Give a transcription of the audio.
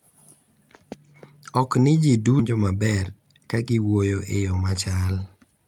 Ok ni ji duto winjo maber ka giwuoyo e yo machal.